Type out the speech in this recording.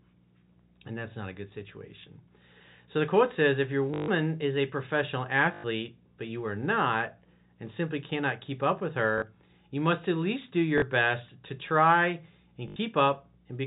And that's not a good situation. So the quote says If your woman is a professional athlete, but you are not, and simply cannot keep up with her, you must at least do your best to try and keep up and